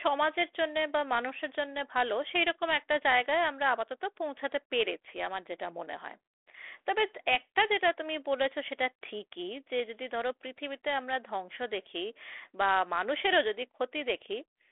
সমাজের জন্য বা মানুষের জন্য ভালো সেই রকম একটা জায়গায় আমরা আপাতত পৌঁছাতে পেরেছি আমার যেটা মনে হয় তবে একটা যেটা তুমি বলেছো সেটা ঠিকই যে যদি ধরো পৃথিবীতে আমরা ধ্বংস দেখি বা মানুষেরও যদি ক্ষতি দেখি